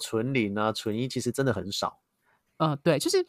纯零啊、纯一？其实真的很少。嗯，对，就是